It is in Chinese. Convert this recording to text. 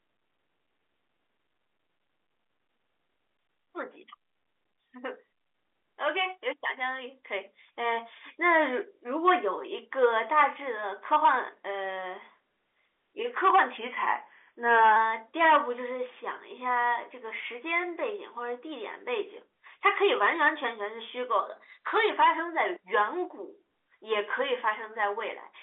OK，有想象力，可以。哎，那如如果有一个大致的科幻，呃，一个科幻题材，那第二步就是想一下这个时间背景或者地点背景，它可以完完全全是虚构的，可以发生在远古，也可以发生在未来，